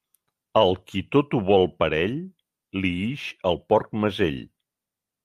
Al qui tot ho vol per a ell, li ix el porc mesell.